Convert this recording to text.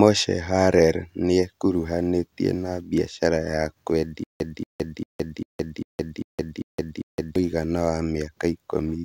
Moshe Harel nĩekuruhanĩtie na biacara ya kwendia mũigana wa mĩaka ikũmi